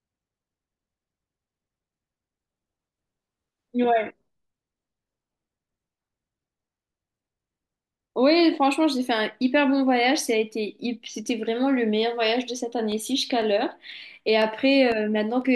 Ouais. Oui, franchement, j'ai fait un hyper bon voyage. Ça a été, hyp- c'était vraiment le meilleur voyage de cette année-ci jusqu'à l'heure. Et après, euh, maintenant que